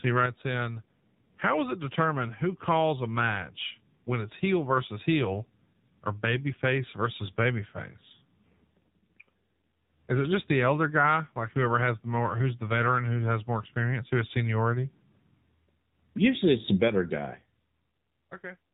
He writes in How is it determined who calls a match when it's heel versus heel or babyface versus babyface? Is it just the elder guy, like whoever has the more, who's the veteran, who has more experience, who has seniority? Usually it's the better guy. Okay.